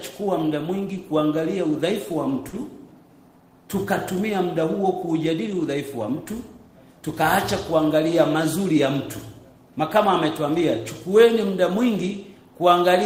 tutachukua muda mwingi kuangalia udhaifu wa mtu, tukatumia muda huo kuujadili udhaifu wa mtu, tukaacha kuangalia mazuri ya mtu. Makama ametuambia chukueni muda mwingi kuangalia